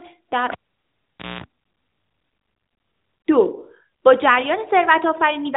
در دو با جریان ثروت آفرینی و